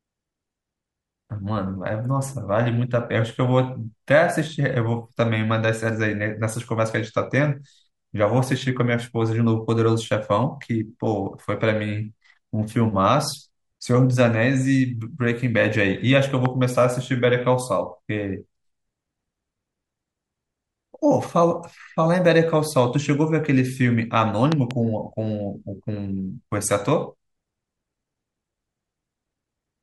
Mano, é- nossa, vale muito a pena. Acho que eu vou até assistir. Eu vou também uma das séries aí, né, nessas conversas que a gente está tendo. Já vou assistir com a minha esposa de novo Poderoso Chefão, que, pô, foi para mim um filmaço. Senhor dos Anéis e Breaking Bad aí. E acho que eu vou começar a assistir Better Call Saul. Porque, pô, fala, falar em Better Call Saul, tu chegou a ver aquele filme Anônimo com, com, com, com esse ator?